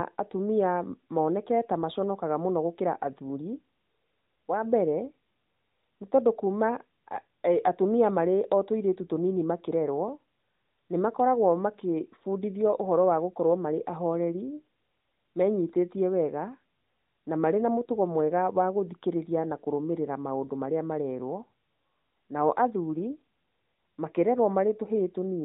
atumia moneke tamaconokaga mũno gũkĩra athuri, wambere, nĩtondũ kuuma atumia marĩ o tũirĩtu tũnini makĩrerwo, nĩmakoragwo makĩbundithio ũhoro wa gũkorwo marĩ ahoreri, menyitĩtie wega, na marĩ na mũtugo mwega wa gũthikĩrĩria na kũrũmĩrĩra maũndũ marĩa marerwo. Nao athuri makĩrerwo marĩ tũhĩĩ tũnini,